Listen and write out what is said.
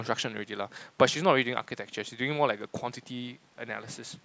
construction already lah but she's not really an architecture she's doing more like a quantity analysis